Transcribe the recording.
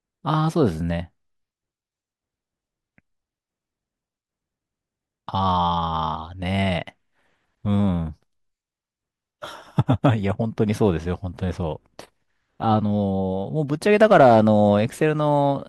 ああ、そうですね。ああ、ねえ。うん。いや、本当にそうですよ。本当にそう。あのーもうぶっちゃけだから、あのー、Excel の